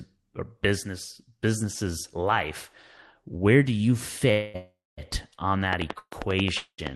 or business business's life where do you fit on that equation and how big